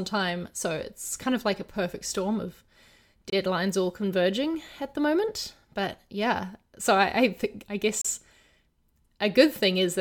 time. So it's kind of like a perfect storm of deadlines all converging at the moment. But yeah, so I, I, th- I guess a good thing is that